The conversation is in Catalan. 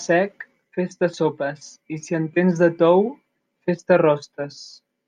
sec, fes-te sopes, i si en tens de tou, fes-te rostes.